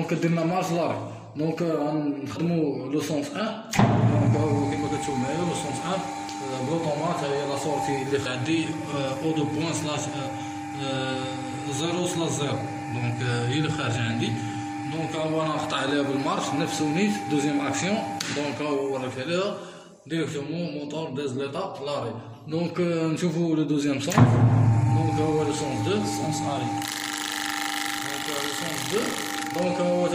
donc, donne la marche large. دونك غنخدموا لو سونس 1 دونك هو كما كتشوف معايا لو سونس 1 بلوطومات هي لا سورتي اللي خارجه عندي او دو بوان سلاش زيرو سلاش زيرو دونك هي اللي خارجه عندي دونك هو انا نقطع عليها بالمارش نفس ونيت دوزيام اكسيون دونك هو وريت عليها ديريكتومون موتور داز ليطا لاري دونك نشوفو لو دوزيام سونس دونك هو لو سونس 2 سونس اري دونك هو لو سونس 2 دونك هو